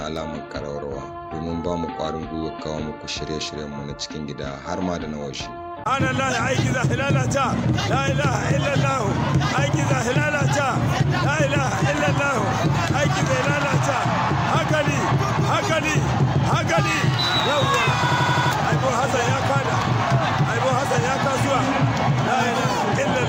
alamar kararrawa domin ba mu ƙwarin gwiwa kawo muku shirye mu na cikin gida har ma da na waje.